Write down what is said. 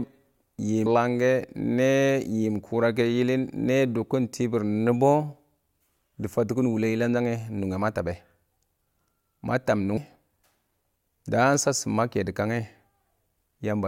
yɪɪm bɪlang kɛ, nɛɛ yɪɪm kʊrakɛ yɪlɪn, nɛɛ dʊbkɪn tɪbɪr nɪbɔ dɪ fatʊrkɪn wulə yɪlangshang ɪng nʊngɛ ma tabbɛ. Ma tab nʊngɛ daan shasshɪm ma kɛ dɪ kangɛ Yamba